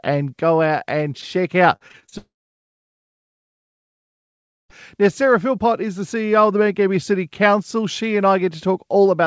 and go out and check out some Now, Sarah Philpott is the CEO of the Mount Gambier City Council. She and I get to talk all about